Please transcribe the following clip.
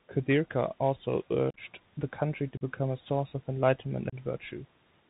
Kudirka also urged the country to become a source of enlightenment and virtue.